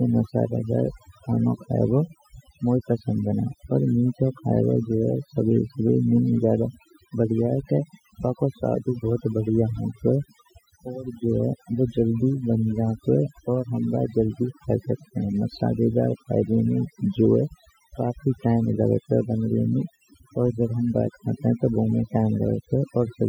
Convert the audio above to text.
ते मसालोदर खानो खायेबो मोय पसंद नइये और मीठो खायेबो। सबेरे सबेरे नु ज्यादा बढ़िया के बाक्यो स्वाद होय बहुत बढ़िया होँतुईये और जो है बु जल्दीयु बन जातुंये और हम बाये जल्दीयु खाइये सकत हैं। मसालेदार खाने बे जो है काफी टाइम लागतुईये बनवे में और जब हम बाये खान्ताइये बाउ में टाइम लागतुंये और